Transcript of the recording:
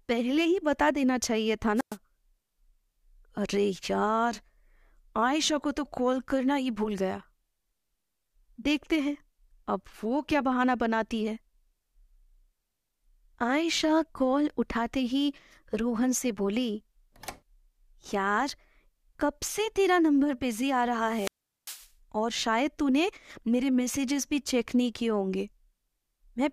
पहले ही बता देना चाहिए था अरे यार आयशा को तो कॉल करना ही भूल गया देखते हैं अब वो क्या बहाना बनाती है आयशा कॉल उठाते ही रोहन से बोली यार कब से तेरा नंबर बिजी आ रहा और शायद तूने मेरे मैसेजेस भी चेक नहीं किए होंगे मैं